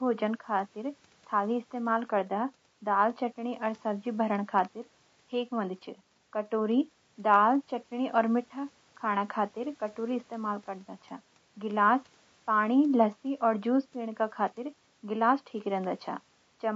भोजन खातिन थाली इस्तमाल करदा। दाल, चटनी अर सब्जी भरण खातिर ठिक हों दी छन। कटोरी – दाल, चटनी, अर मीठा खातिन कटोरी इस्तमाल करदी। गिलास – पानी, लस्सी, अर ज्यूस खातिर गिलास ठिक रौंदा छन।